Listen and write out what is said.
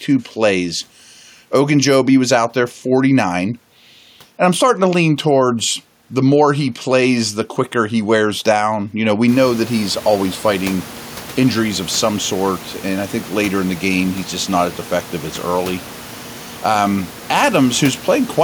plays, Ogunjobi was out there 49. And I'm starting to lean towards the more he plays, the quicker he wears down. You know, we know that he's always fighting injuries of some sort. And I think later in the game, he's just not as effective as early. Um, Adams, who's played quite